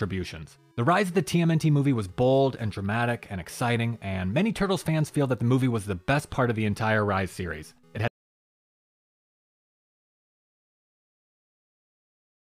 contributions. The Rise of the TMNT movie was bold and dramatic and exciting, and many Turtles fans feel that the movie was the best part of the entire Rise series. It had